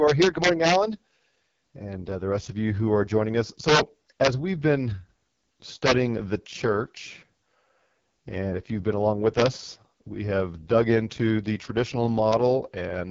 are here. Good morning, Alan, and uh, the rest of you who are joining us. So, as we've been studying the church, and if you've been along with us, we have dug into the traditional model and